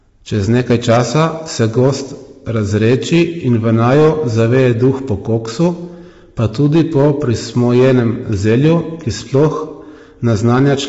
Čez nekaj časa se gozd razredči in v naju zaveje duh po koksu, pa tudi po prismojenem zelju, ki sploh naznanja